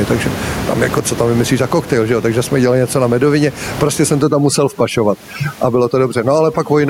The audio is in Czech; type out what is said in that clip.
takže tam jako co tam vymyslíš za koktejl, že jo? takže jsme dělali něco na medovině, prostě jsem to tam musel vpašovat a bylo to dobře. No ale pak vojna